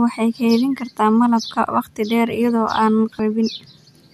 waxay kaydin kartaa malab wakhti dheer iyada oo aan kharribin.